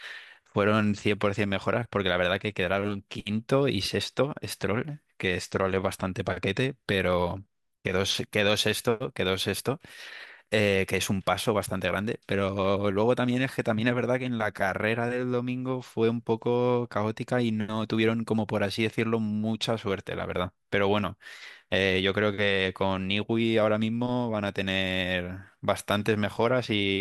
Fueron 100% mejoras, porque la verdad que quedaron quinto y sexto Stroll, que Stroll es bastante paquete, pero quedó, se- quedó sexto, quedó sexto, eh, que es un paso bastante grande. Pero luego también es que también es verdad que en la carrera del domingo fue un poco caótica y no tuvieron, como por así decirlo, mucha suerte, la verdad. Pero bueno, eh, yo creo que con Niwi ahora mismo van a tener bastantes mejoras y